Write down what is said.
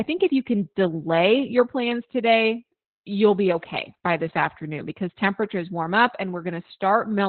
I think if you can delay your plans today, you'll be okay by this afternoon because temperatures warm up and we're going to start